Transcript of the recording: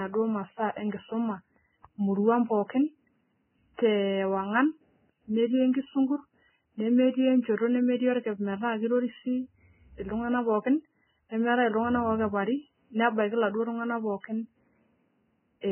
nena masaa nelo aitabaiki iltunganak